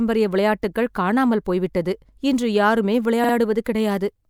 பாரம்பரிய விளையாட்டுக்கள் காணாமல் போய்விட்டது. இன்று யாருமே விளையாடுவது கிடையாது.